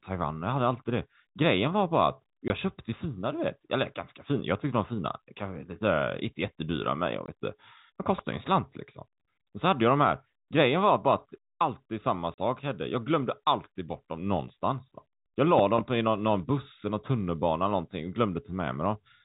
Taiwan. Jag hade alltid det. Grejen var bara att jag köpte fina, du vet. Eller ganska fina. Jag tyckte de var fina. Kanske lite, eh, inte jättedyra, men jag vet inte. De kostar ju en slant liksom. Och så hade jag de här. Grejen var bara att alltid samma sak hände. Jag glömde alltid bort dem någonstans. Va? Jag la dem på någon, någon buss, någon tunnelbana, någonting och glömde ta med mig dem.